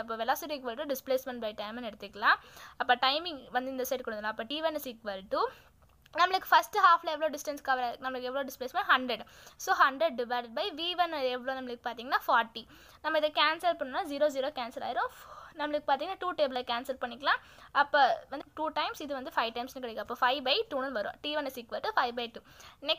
அப்போ velocity equal to displacement by டைம்னு எடுத்துக்கலாம் அப்போ டைமிங் வந்து இந்த சைடு கொடுத்துலாம் அப்போ T one is equal to நம்மளுக்கு ஃபஸ்ட்டு ஹாஃபில் எவ்வளோ டிஸ்டன்ஸ் கவர் ஆகுது நம்மளுக்கு எவ்வளோ displacement hundred so hundred divided by V one எவ்வளோ நம்மளுக்கு பார்த்தீங்கன்னா ஃபார்ட்டி நம்ம இதை கேன்சல் பண்ணோம்னா ஜீரோ ஜீரோ கேன்சல் ஆயிரும் நம்மளுக்கு பார்த்தீங்கன்னா டூ டேபிளில் கேன்சல் பண்ணிக்கலாம் அப்போ வந்து டூ டைம்ஸ் இது வந்து ஃபைவ் டைம்ஸ்னு கிடைக்கும் அப்போ ஃபைவ் பை டூன்னு வரும் T one is equal to five by two